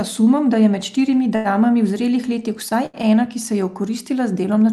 s sumom, da je med štirimi damami v zrelih letih vsaj ena, ki se je okoristila z delom na